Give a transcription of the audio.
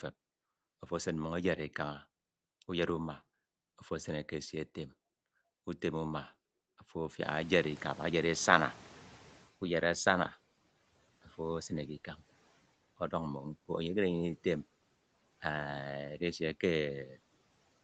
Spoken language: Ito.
ufep ofo esin mmoñ eyed e kaña, uyed e uma, ofo esin kesietem, utem uma, ofo afiak eyed e ikaba uyed asana ofo esin e k’ikañ, ọdọñ mme mkpo eh, edisi item